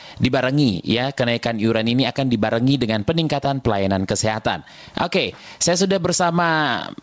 dibarengi ya kenaikan iuran ini akan dibarengi dengan peningkatan pelayanan kesehatan. Oke, saya sudah bersama